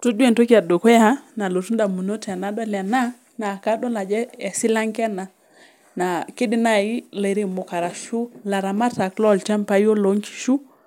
Todua entoki edukuya nalotu indamunot aainei tenadol ena naa esilanke ena keidim naaji ilaramatak loonkishu